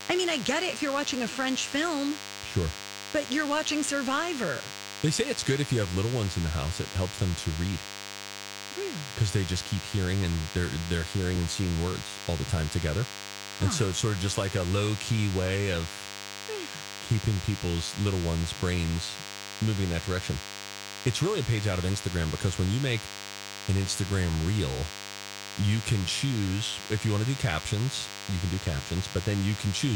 I mean, I get it if you're watching a French film. Sure. But you're watching Survivor. They say it's good if you have little ones in the house. It helps them to read. Really? Because they just keep hearing and they're they're hearing and seeing words all the time together, huh. and so it's sort of just like a low key way of really? keeping people's little ones' brains moving in that direction. It's really a page out of Instagram because when you make an Instagram reel, you can choose if you want to do captions, you can do captions, but then you can choose